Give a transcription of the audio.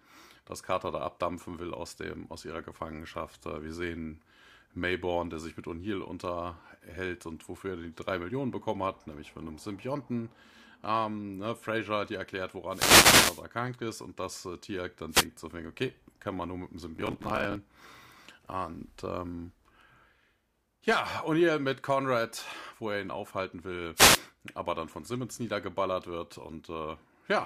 dass Carter da abdampfen will aus dem, aus ihrer Gefangenschaft. Äh, wir sehen Mayborn, der sich mit O'Neill unterhält und wofür er die drei Millionen bekommen hat, nämlich von einem Symbionten. Ähm, ne, Fraser hat erklärt, woran Adrian Conrad erkrankt ist und dass äh, Tiak dann denkt, so, okay, kann man nur mit einem Symbionten heilen. Und ähm, ja, und hier mit Conrad, wo er ihn aufhalten will, aber dann von Simmons niedergeballert wird. Und äh, ja,